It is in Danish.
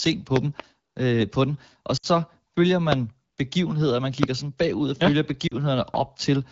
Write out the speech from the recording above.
sent på, dem, øh, på den. Og så følger man begivenheder, man kigger sådan bagud og følger ja. begivenhederne op til